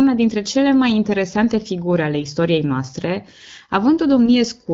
una dintre cele mai interesante figuri ale istoriei noastre, având o domnie